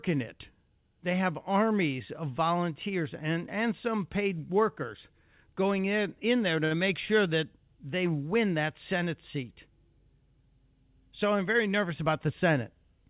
it. They have armies of volunteers and, and some paid workers going in, in there to make sure that they win that Senate seat. So I'm very nervous about the Senate.